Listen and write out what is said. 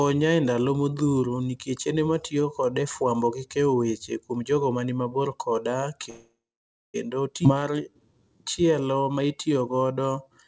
konya endalo modhuro nikech en ema atiyo kode e fuambo gi keyo weche kuom jogo manimabor koda. Kendo otiko mar machielo ma itiyo godo,